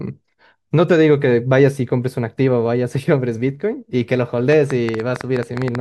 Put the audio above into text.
no te digo que vayas y compres un activo, vayas y compres Bitcoin y que lo holdes y va a subir a cien mil. No,